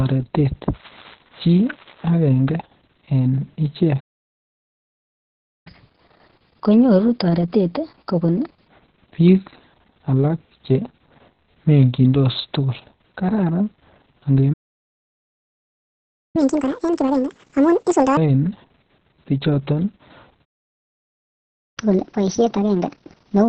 toretet chi agenge en ichek konyoru toretet kobun biik alak chemekindos tugul kararan kemekyin kipagenge amun isudoen bichoto tugul boisiet agenge neu